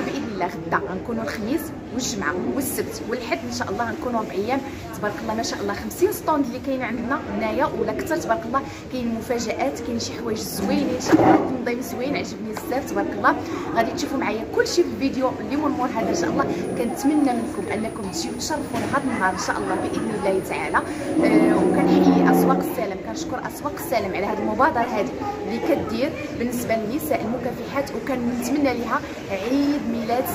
باذن الله غدا غنكونوا الخميس والجمعه والسبت والحد ان شاء الله غنكونوا اربع ايام تبارك الله ما شاء الله 50 ستوند اللي كاين عندنا هنايا ولا كثر تبارك الله كاين مفاجات كاين شي حوايج زوينين ان شاء الله تنظيم زوين عجبني بزاف تبارك الله غادي تشوفوا معايا كلشي في الفيديو اليوم المور هذا ان شاء الله كنتمنى نتمنى منكم انكم تجيو تشرفونا هذا النهار ان شاء الله باذن الله تعالى أه وكنحيي اسواق السلام كنشكر اسواق السلام على هذه المبادره هذه اللي كدير بالنسبه للنساء المكافحات وكنتمنى لها عيد ميلاد